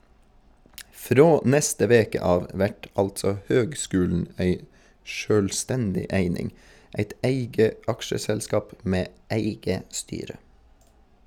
Frå neste veke av vert altså høgskulen ei sjølvstendig eining, eit eige aksjeselskap med eige styre.